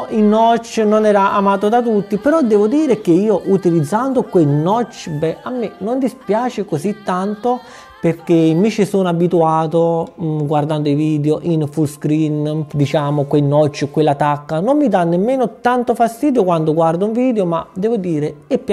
il notch non era amato da tutti, però devo dire che io utilizzando quel notch, beh, a me non dispiace così tanto perché invece sono abituato mh, mm, guardando i video in full screen diciamo quel notch quella tacca non mi dà nemmeno tanto fastidio quando guardo un video ma devo dire è